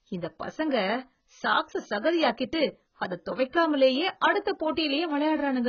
இந்தப் பசங்க, சாக்ஸ சகதியாக்கிட்டு அத துவைக்காமலேயே அடுத்த போட்டியிலே விளையாடுறானுங்க.